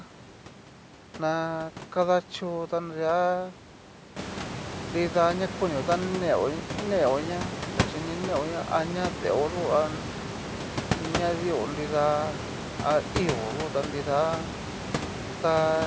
na kadachó ta nrea nrida ña konio tá neoña yáchi ni neoña há a ña deoyó aña di'o nridá ahió yó ta nrida ta.